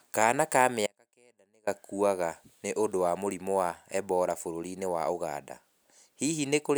Kaana ka mĩaka gakuaga nĩ ũndũ wa mũrimũ wa Ebora bũrũri-inĩ wa Ũganda. Hihi, nĩ kũrĩ